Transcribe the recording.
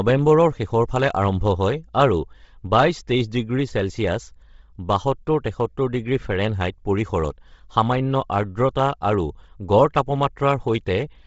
নৱেম্বৰৰ শেষৰ ফালে আৰম্ভ হয় আৰু ২২–২৩ ডিগ্ৰী চেলচিয়াছ (৭২-৭৩ ডিগ্ৰী ফেৰেনহাইত) পৰিসৰত সামান্য আৰ্দ্ৰতা আৰু গড় তাপমাত্ৰাৰ সৈতে